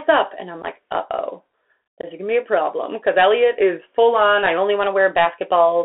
up. And I'm like, uh oh. This is gonna be a problem because Elliot is full on. I only want to wear basketball